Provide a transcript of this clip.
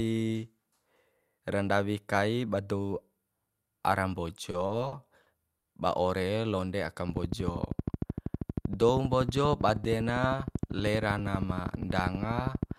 kai ra ndawi kai ba dou ara mbojo ba ore londe aka mbojo dou mbojo bade na lera na ma ndanga labo